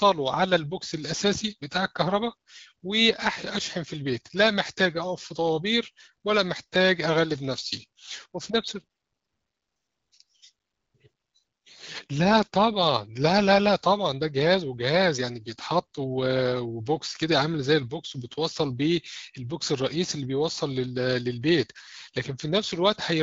اوصله على البوكس الاساسي بتاع الكهرباء واشحن في البيت لا محتاج اقف في طوابير ولا محتاج اغلب نفسي وفي نفس لا طبعا لا لا لا طبعا ده جهاز وجهاز يعني بيتحط و- وبوكس كده عامل زي البوكس وبتوصل بيه البوكس الرئيسي اللي بيوصل لل- للبيت لكن في نفس الوقت